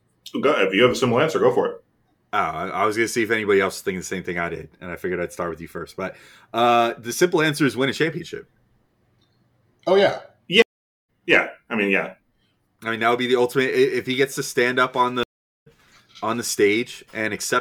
Go, if you have a simple answer, go for it. Oh, I was going to see if anybody else was thinking the same thing I did, and I figured I'd start with you first. But uh, the simple answer is win a championship. Oh yeah, yeah, yeah. I mean, yeah. I mean, that would be the ultimate. If he gets to stand up on on the stage and accept